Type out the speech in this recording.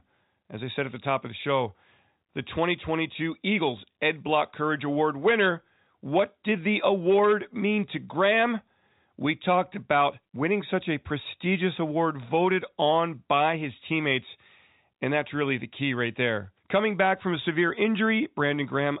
As I said at the top of the show, the 2022 Eagles Ed Block Courage Award winner. What did the award mean to Graham? We talked about winning such a prestigious award voted on by his teammates. And that's really the key right there. Coming back from a severe injury, Brandon Graham,